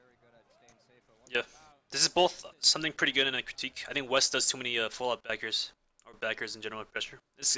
This is both something pretty good and a critique. I think West does too many uh, full-out backers, or backers in general pressure. It's,